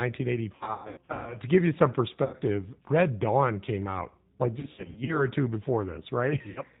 1985. Uh, to give you some perspective, Red Dawn came out like just a year or two before this, right? Yep.